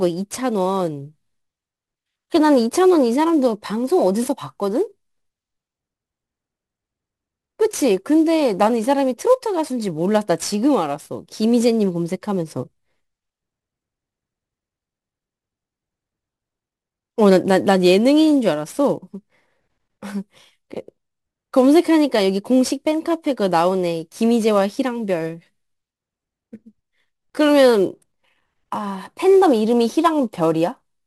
거 이찬원 그 나는 이찬원 이 사람도 방송 어디서 봤거든? 그치? 근데 나는 이 사람이 트로트 가수인지 몰랐다 지금 알았어 김희재님 검색하면서 어, 나, 나, 난 예능인인 줄 알았어 그- 검색하니까 여기 공식 팬카페 가 나오네 김희재와 희랑별 그러면 아 팬덤 이름이 희랑별이야?